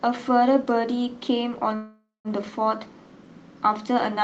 a further birdie came on the fourth after another